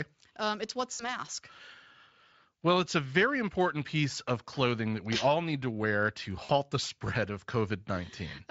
Um, it's what's mask. Well, it's a very important piece of clothing that we all need to wear to halt the spread of COVID 19.